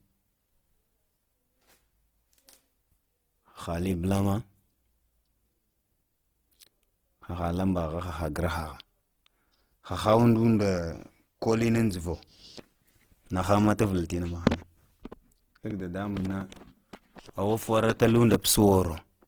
hali bulama haha laɓaha haha glaha kha haha undaɗa koli nun njuvo nahan matavl tina mahan gag dadamn nā afafara ta pas thludapus woro